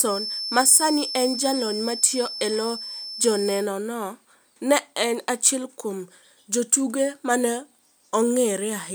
ma sani en jal matiyo e lo Jonenono, ne en achiel kuom jotugo ma ne ong'ere